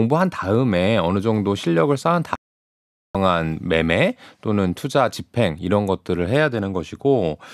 공부한 다음에 어느 정도 실력을 쌓은 다음에 냉정한 매매 또는 투자 집행 이런 것들을 해야 되는 것이고